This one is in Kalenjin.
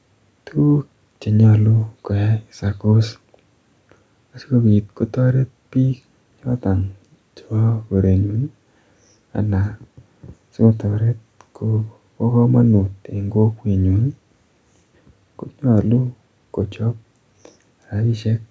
Tuguuk che nyalu koyai SACCOs aikopit kotaret piik choton chepo korenyun i anan choton kora ko pa kamanut en kokwenyun i, konyalu kochap rapisiek